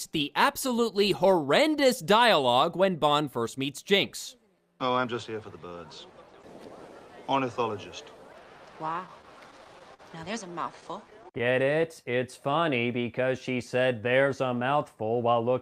the absolutely horrendous dialogue when Bond first meets Jinx. Oh, I'm just here for the birds. Ornithologist. Wow. Now there's a mouthful. Get it? It's funny because she said there's a mouthful while